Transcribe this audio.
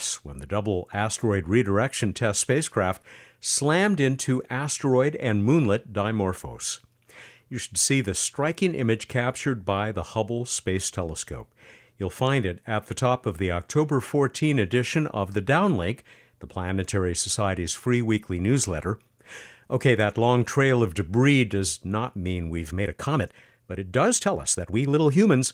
us when the double asteroid redirection test spacecraft slammed into asteroid and moonlet Dimorphos. You should see the striking image captured by the Hubble Space Telescope. You'll find it at the top of the October 14 edition of The Downlink, the Planetary Society's free weekly newsletter. Okay, that long trail of debris does not mean we've made a comet, but it does tell us that we little humans